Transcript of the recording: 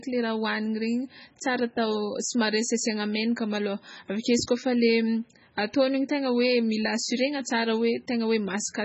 le raha hoagniny regny tsara atao somary asiasiagna menaka malôha, aveke izy kôfa le atôno igny tegna mila assurena tsara hoe tegna hoe masaka